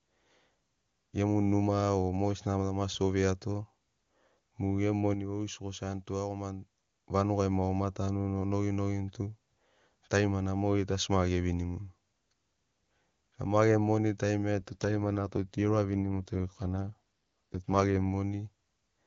gemu numa o mogesina maki ta asi oveiato mu gemu moni o iusi gosiani tu o iagomani vanugai ma omatanuni o nogi nogini tu tarimana mogeri tu asi ma gevinimuni ema gemu moni taiminai tu tarimana goi tug e uravinimuto goi korana ma gemu moni